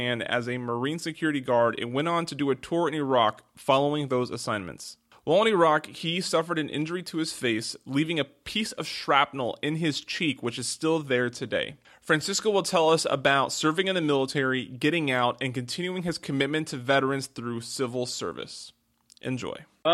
as a Marine security guard and went on to do a tour in Iraq following those assignments. While in Iraq, he suffered an injury to his face, leaving a piece of shrapnel in his cheek, which is still there today. Francisco will tell us about serving in the military, getting out, and continuing his commitment to veterans through civil service. Enjoy. Uh,